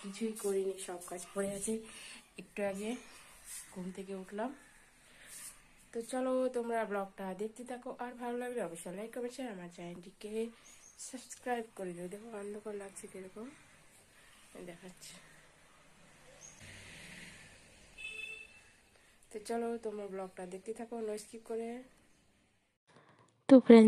কিছুই করিনি সব কাজ পড়ে আছে একটু আগে ঘুম থেকে উঠলাম তো চলো তোমরা ব্লগটা দেখতে থাকো আর ভালো লাগলে অবশ্যই লাইক করবে আমার চ্যানেলটিকে সাবস্ক্রাইব করে দিও দেখো অন্ধকার লাগছে কিরকম দেখাচ্ছি তো চলো তোমার ব্লগটা দেখতে থাকো নো স্কিপ করে তো ফ্রেন্ড